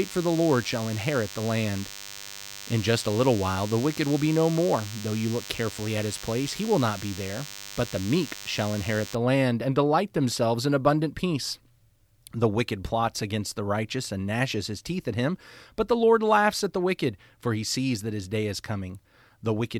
for the Lord shall inherit the land. In just a little while the wicked will be no more. Though you look carefully at his place, he will not be there. But the meek shall inherit the land, and delight themselves in abundant peace. The wicked plots against the righteous and gnashes his teeth at him, but the Lord laughs at the wicked, for he sees that his day is coming. The wicked